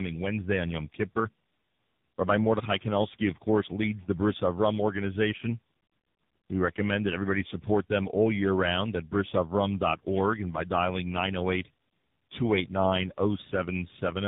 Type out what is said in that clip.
coming Wednesday on Yom Kippur. Rabbi Mordechai Kanelsky, of course, leads the Bris Avrohom organization. We recommend that everybody support them all year round at brisavrohom.org and by dialing 908 289 0770.